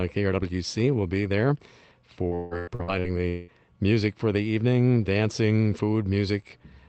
KRWC will be there for providing the music for the evening, dancing, food, music,